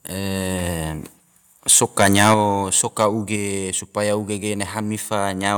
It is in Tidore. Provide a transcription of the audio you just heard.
soka nyao, soka uge, supaya uge ge ena ham ifa, nyao